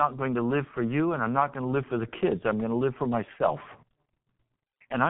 not going to live for you, and I'm not going to live for the kids. I'm going to live for myself. And I'm